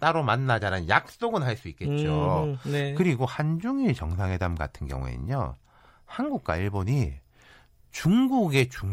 따로 만나자는 약속은 할 수 있겠죠. 음, 음, 네. 그리고 한중일 정상회담 같은 경우에는요. 한국과 일본이 중국의